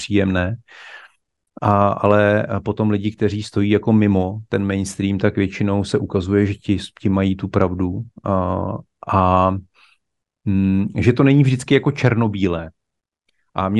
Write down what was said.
příjemné. A, ale potom lidi, kteří stojí jako mimo ten mainstream, tak většinou se ukazuje, že ti, ti mají tu pravdu. A, a Mm, že to není vždycky jako černobílé. A mně